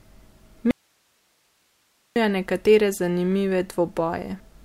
ponuja nekatere zanimive dvoboje.